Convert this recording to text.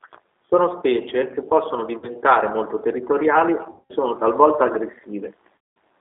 Sono specie che possono diventare molto territoriali sono talvolta aggressive.